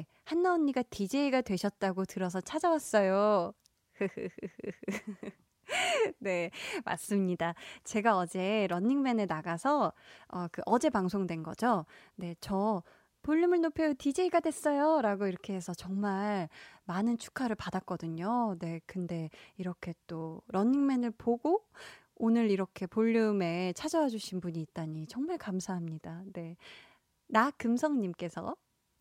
한나 언니가 DJ가 되셨다고 들어서 찾아왔어요. 네, 맞습니다. 제가 어제 런닝맨에 나가서 어, 그 어제 방송된 거죠. 네, 저 볼륨을 높여요 DJ가 됐어요. 라고 이렇게 해서 정말 많은 축하를 받았거든요. 네, 근데 이렇게 또 런닝맨을 보고 오늘 이렇게 볼륨에 찾아와 주신 분이 있다니 정말 감사합니다. 네. 나금성님께서